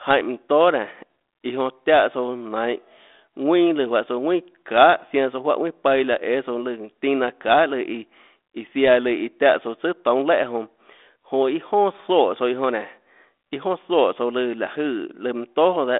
jaínhã mønã tóà nénå iã jonã tiáhã tsouã nainhå ðuinà ùã juáhã tsouã ðuinà çahà zianã tsouã juáhã ðuinà paila õâ tsouã lù tina çahà lùã iã iã ziaã lùã iå tiáhã tsouã tsùà toúnâ léhà jonã jonã iâ jonà zoè tsouã iã jonã nénå iâ jonà zoè tsouã lùã láå jøè lùã mønã tóà jonã dehâ